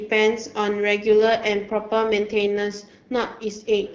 depends on regular and proper maintenance not its age